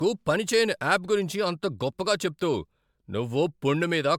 పని చేయని యాప్ గురించి అంత గొప్పగా చెప్తూ నువ్వు పుండు మీద